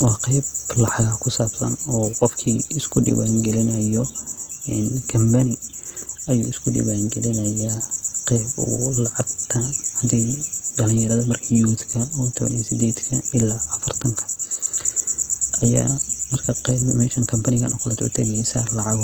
Wa qeyb lacagaha kusabsan oo qofki iskudiwangilinayo uu kambani iskudiwangaliyo qeyb oo lacagta marka uu ubahanyahay dalinyarada marka sided iyo tawaaaan ila afartan aya kambanigan utagayin